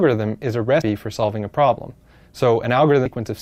algorithm is a recipe for solving a problem. So an algorithm sequence of